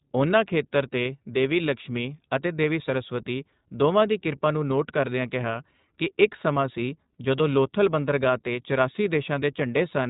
ਉਨ੍ਹਾਂ ਖੇਤਰ ਤੇ ਦੇਵੀ ਲਕਸ਼ਮੀ ਅਤੇ ਦੇਵੀ ਸਰਸਵਤੀ ਦੋਵਾਂ ਦੀ ਕਿਰਪਾ ਨੂੰ ਨੋਟ ਕਰਦਿਆਂ ਕਿਹਾ ਕਿ ਇੱਕ ਸਮਾਂ ਸੀ ਜਦੋਂ ਲੋਥਲ ਬੰਦਰਗਾਹ ਤੇ ਚਰਾਸੀ ਦੇਸ਼ਾਂ ਦੇ ਝੰਡੇ ਸਨ